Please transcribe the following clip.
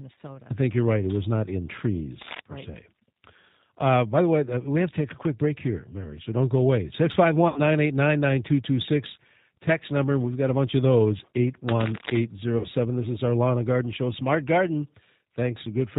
Minnesota. I think you're right. It was not in trees, per right. se. Uh, by the way, uh, we have to take a quick break here, Mary, so don't go away. 651 989 9226. Text number, we've got a bunch of those 81807. This is our Lawn and Garden Show, Smart Garden. Thanks to good